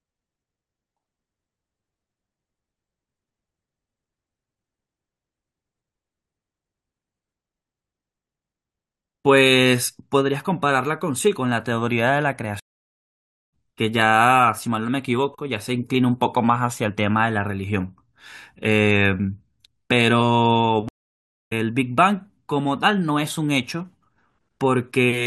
Pues podrías compararla con sí, con la teoría de la creación, que ya, si mal no me equivoco, ya se inclina un poco más hacia el tema de la religión. Eh, pero el Big Bang como tal no es un hecho, porque,